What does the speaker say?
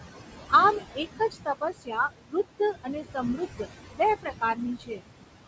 આમ એક જ તપસ્યા ઋદ્ધ અને સમૃદ્ધ બે પ્રકારની છે.